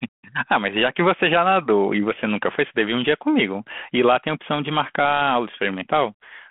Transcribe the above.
Ah, mas já que você já nadou e você nunca foi, você deve ir um dia comigo. E lá tem a opção de marcar aula experimental.